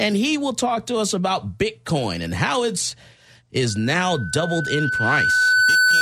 and he will talk to us about Bitcoin and how it's is now doubled in price. Bitcoin's